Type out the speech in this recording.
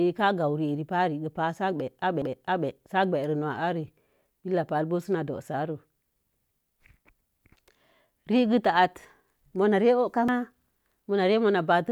re kə ka gamwu re pa, a rigə sə bə'a. Sə a wəre no'i ré. Billək pa kuma sə na do̱o̱sa rə. Rəgəte atə ma re o̱o̱ka ma rə sə ma bəte